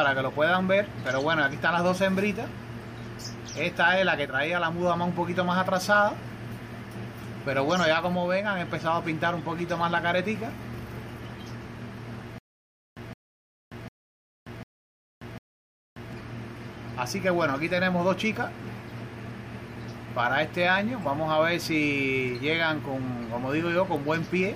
para que lo puedan ver. Pero bueno, aquí están las dos hembritas. Esta es la que traía la muda más un poquito más atrasada. Pero bueno, ya como ven, han empezado a pintar un poquito más la caretica. Así que bueno, aquí tenemos dos chicas para este año. Vamos a ver si llegan con, como digo yo, con buen pie